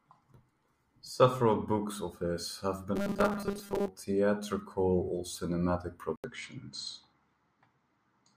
Several books of his have been adapted for theatrical or cinematic productions.